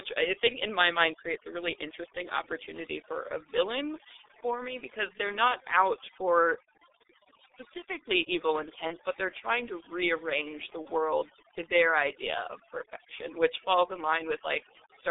which I think in my mind creates a really interesting opportunity for a villain for me because they're mm-hmm. not out for specifically evil intent, but they're trying to rearrange the world to their idea of perfection, which falls in line with like